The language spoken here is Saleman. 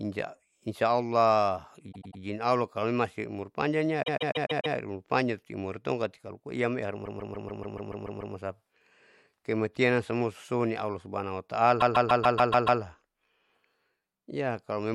inja insya allah ijin allah kalomemang umurpanjangnya umur panjang amori tongkati kalo koiame haruma asapa, kematianam samua suso allah subahana wataalla ya kalomemanya